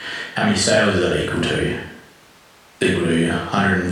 How many sales is that equal to? It's equal to one hundred and